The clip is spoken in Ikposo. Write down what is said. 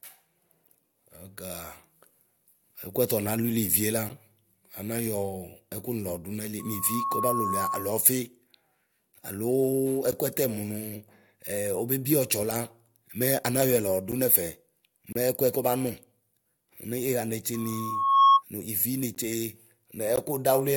Ɔka ɛkuɛ tɔna luiviela anɛyɔɔ ɛku nɔdu nayili nivi kɔba luluia aloɔfɔ aloo ɛkuɛ tɛnunu ɛ obebiɔtsɔla mɛ anayɔɛ la ɔɔdu nɛfɛ mɛɛkuɛ kɔba nu nu iɣanetse ni nivinetse nɛkudawliani